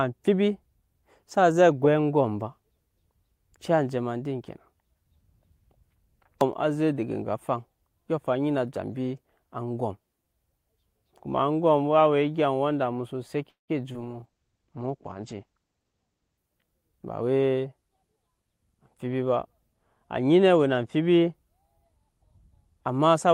amfibi xsa zɛ goi aŋgɔm ba eciya enje ma din kenan aŋgɔm a zek daga eŋge afaŋ odyɔŋ afaŋ eni na ja mbi aŋgɔm. Aŋgɔm á we egya wanda mu soko seke ejut mu mu woo kpa nje ba wai amfibi ba. Anyi nɛ we na amfibi amma xsa